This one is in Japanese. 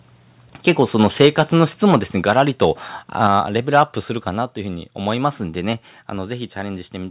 結構その生活の質もですね、ガラリと、あレベルアップするかなというふうに思いますんでね、あの、ぜひチャレンジしてみ